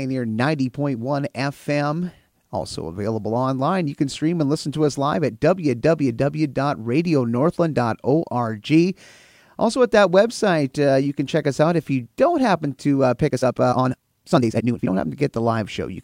90.1 FM. Also available online. You can stream and listen to us live at www.radionorthland.org. Also, at that website, uh, you can check us out if you don't happen to uh, pick us up uh, on Sundays at noon. If you don't happen to get the live show, you